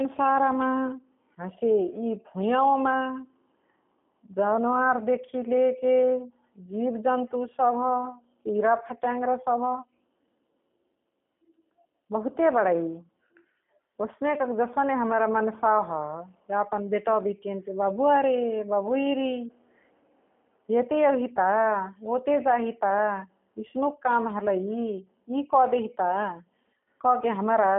सन्सारमा हसे एय भुयवा मा जनावर देखी लेके जिब जन्तु सभ किरा फत्यङरा सभ बहुते बडै । ओसने कह के जसने हमरा मन्सावा सभ यपन बेटवा बेटिन्के बबुवा रे बबुइ रि एते यवही ता ओते जही ता एसनुक काम हलइ एय क देही ता कह के हमरा